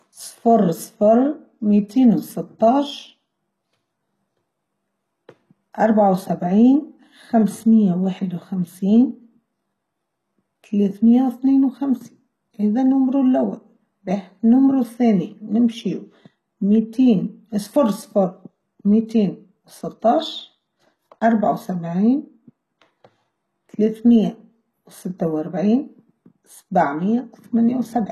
صفر صفر ، ميتين و ستاش ، أربعه و سبعين ، خمسمائه واخد و خمسين ، ثلاثميه إثنان و خمسين ، إذا نمرو الأول ، نمرو الثاني نمشيو ، صفر صفر ، ميتين و ستاش ، أربعه و سبعين ، ثلاثميه سته و أربعين ، سبعمائه ثمانيه و سبعين.